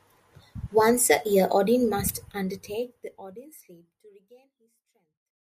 Once a year Odin must undertake the Odinsleep to regain his strength.